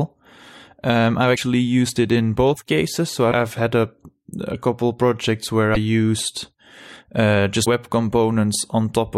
um, i've actually used it in both cases so i've had a a couple projects where used uh, just web components on top